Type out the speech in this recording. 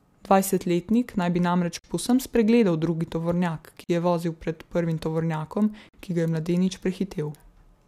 Dvajsetletnik naj bi namreč povsem spregledal drugi tovornjak, ki je vozil pred prvim tovornjakom, ki ga je mladenič prehitel.